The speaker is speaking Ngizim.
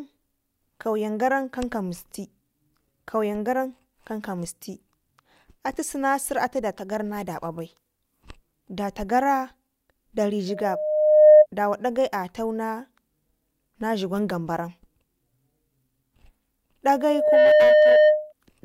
kauyum garan kanka misti kauyum karan kanka misti ati sinasɘr atu data gara na daba bai data gara dari jigab dawa dagɘi ata gara na dlugwan gambaram dagai kuma atau